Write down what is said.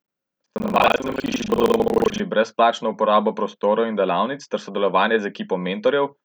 Stanovalcem v hiši bodo omogočili brezplačno uporabo prostorov in delavnic ter sodelovanje z ekipo mentorjev,